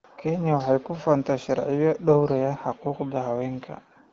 Kenya waxay ku faantaa sharciyo dhowraya xuquuqda haweenka.